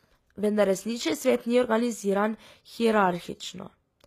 Vendar resnični svet ni organiziran hierarhično.